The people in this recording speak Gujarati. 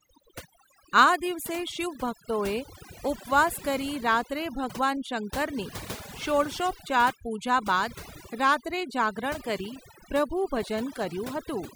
આ દિવસે શિવભક્તોએ ઉપવાસ કરી રાત્રે ભગવાન શંકરની, ષોડશોપચાર પૂજા બાદ, રાત્રે જાગરણ કરી પ્રભુ ભજન કર્યુ હતું.